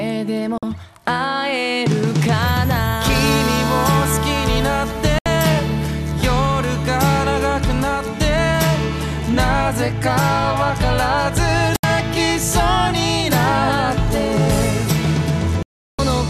でも会えるかな君を好きになって夜が長くなってなぜかわからず泣きそうになる